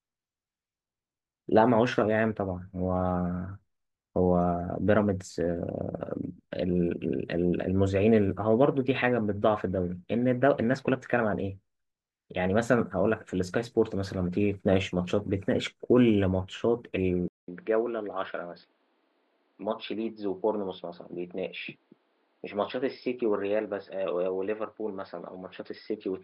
لا معهوش راي عام طبعا هو هو بيراميدز آه، ال- ال- المذيعين ال- هو برضو دي حاجه بتضعف الدوري ان الدو... الناس كلها بتتكلم عن ايه يعني مثلا هقول لك في السكاي سبورت مثلا لما تيجي تناقش ماتشات بتناقش كل ماتشات ال- الجوله العشرة مثلا ماتش ليدز وبورنموث مثلا بيتناقش مش ماتشات السيتي والريال بس آه، وليفربول مثلا او ماتشات السيتي